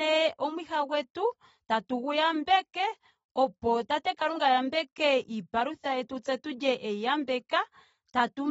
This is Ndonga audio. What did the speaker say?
omwiha gwetu. tatugu yambeke opo tate kalunga a yambeke iipalutha yetu tse eyi yambeka. tatu